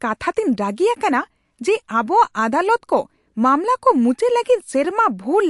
ᱠᱟᱛᱷᱟᱛᱮᱧ ᱨᱟᱹᱜᱤ ᱟᱠᱟᱱᱟ ᱡᱮ ᱟᱵᱚᱣᱟᱜ ᱟᱫᱟᱞᱚᱛ ᱠᱚ ᱢᱟᱢᱞᱟ ᱠᱚ ᱢᱩᱪᱟᱹᱫ ᱞᱟᱹᱜᱤᱫ ᱥᱮᱨᱢᱟ ᱵᱷᱩᱨ